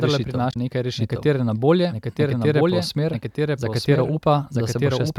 vendarle prinaša nekaj rešitev, nekatere na bolje, nekatere pa v smer, za katero upa, da se bo še